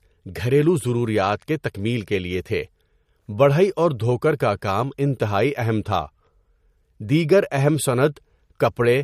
گھریلو ضروریات کے تکمیل کے لیے تھے۔ بڑھئی اور دھوکر کا کام انتہائی اہم تھا۔ دیگر اہم صنعت کپڑے،